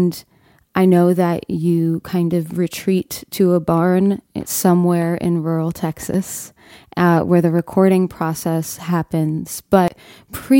and I know that you kind of retreat to a barn eh, somewhere in rural Texas uh, where the recording process happens. But